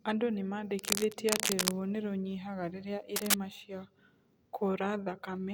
Andũ nĩmandĩkithĩtie atĩ ruo nĩrũnyihaga rĩrĩa irema cia kura thakame